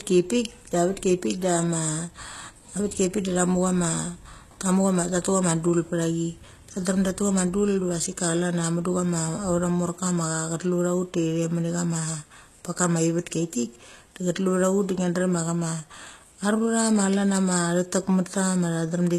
avetki kia pik da avetkipik da ma chamu tatu chama dul pechi ta dre tatu ghamadui pechi diva sik ka chlan ia mudu ma autha a morka ma chetu va ut te uhe mini pet kama ivet kia tik, de cha tul va ut de ngia drem chama arura ma chlan chama athetek mekta ma tha drem thi